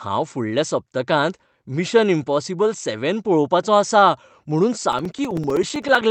हांव फुडल्या सप्तकांत मिशन इम्पॉसिबल सेव्हन पळोवपाचो आसां म्हुणून सामकी उमळशीक लागल्या